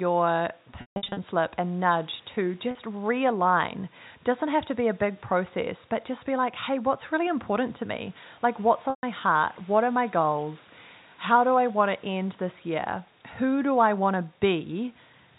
your permission slip and nudge to just realign. Doesn't have to be a big process, but just be like, hey, what's really important to me? Like, what's on my heart? What are my goals? How do I want to end this year? Who do I want to be?